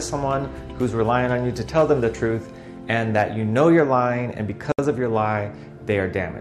someone who's relying on you to tell them the truth and that you know you're lying and because of your lie, they are damaged.